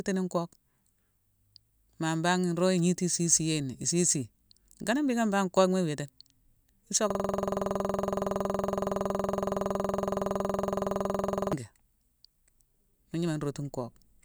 witititine nkock. Ma bangh nroo igniti isisi yé né, isisi nkana mbhiika mbangh nkockma iwitine. Isokama nriigi, mu gnama nrotu nkock.